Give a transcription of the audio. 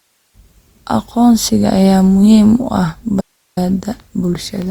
Aqoonsiga ayaa muhiim u ah badbaadada bulshada.